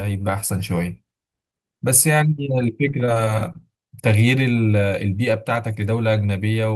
هيبقى أحسن شوية بس يعني الفكرة تغيير ال- البيئة بتاعتك لدولة أجنبية